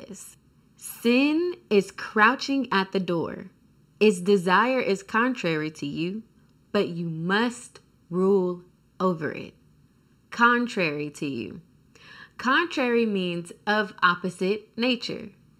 says, Sin is crouching at the door. Its desire is contrary to you, but you must rule over it. Contrary to you. Contrary means of opposite nature.